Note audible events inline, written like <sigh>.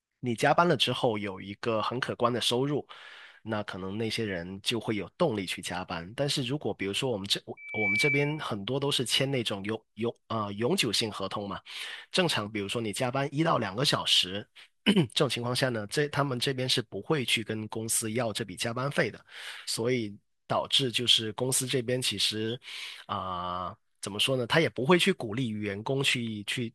你加班了之后有一个很可观的收入，那可能那些人就会有动力去加班。但是如果比如说我们这我我们这边很多都是签那种永永啊永久性合同嘛，正常比如说你加班一到两个小时，<coughs> <clears throat> 这种情况下呢，这他们这边是不会去跟公司要这笔加班费的，所以导致就是公司这边其实啊。怎么说呢？他也不会去鼓励员工去去